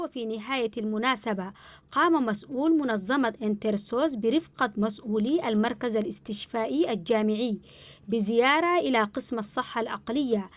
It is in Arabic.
وفي نهاية المناسبة قام مسؤول منظمة انترسوس برفقة مسؤولي المركز الاستشفائي الجامعي بزيارة إلى قسم الصحة العقلية